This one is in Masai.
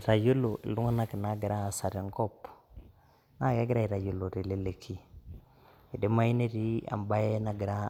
eitayiolo iltunganak inaagira aasa tenkop naa kegira aitayiolo telelki. idimayu netii ebae nagira